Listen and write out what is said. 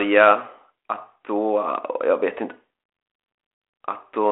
Maria Atto... Jag vet inte.